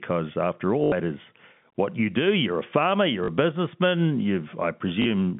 because, after all, that is what you do. You're a farmer, you're a businessman, you've, I presume,